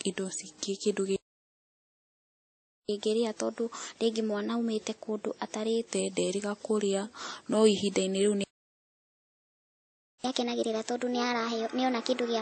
indo ci kĩndũ kĩngĩria tondũ rĩngĩ mwana aũmĩte kũndũ atarĩte, nderĩga kũrĩa, no ihindari rĩũ nĩ akenagĩrira tondũ nĩ araheo, nĩ ona kindũ gĩa